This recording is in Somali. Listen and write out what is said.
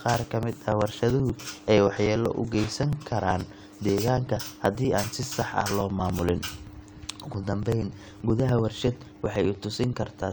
qaar ka mid ah warshaduhu ay waxyeello u gaysan karaan deegaanka haddii aan si sax ah loo maamulin. Ugu dambayn, gudaha warshad waxay i tusin kartaa